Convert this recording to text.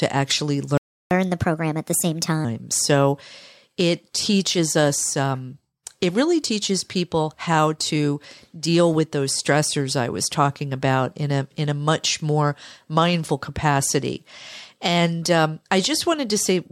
to actually learn the program at the same time. So it teaches us um, it really teaches people how to deal with those stressors I was talking about in a in a much more mindful capacity. And um, I just wanted to say